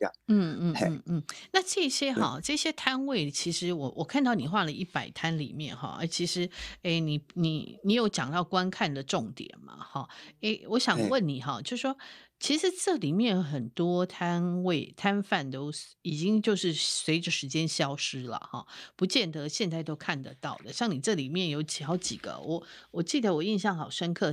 这样，嗯嗯嗯嗯。那这些哈，这些摊位，其实我我看到你画了一百摊里面哈，哎，其实哎，你你你有讲到观看的重点嘛？哈，哎，我想问你哈，就说其实这里面很多摊位摊贩都已经就是随着时间消失了哈，不见得现在都看得到的，像你这。里面有好几个，我我记得我印象好深刻，